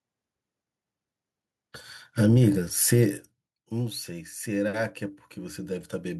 Amiga, você. Não sei. Será que é porque você deve estar